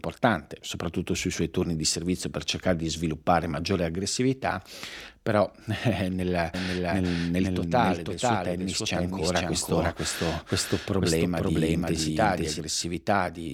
importante, soprattutto sui suoi turni di servizio per cercare di sviluppare maggiore aggressività, però eh, nel, nel, nel, totale del suo tennis c'è ancora questo, questo, problema di intensità, di aggressività, di